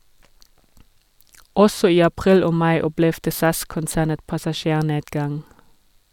Også i april og mai opplevde SAS-konsernet passasjernedgang.